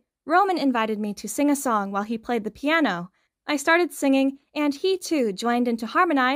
Roman invited me to sing a song while he played the piano. I started singing, and he too joined in to harmonize,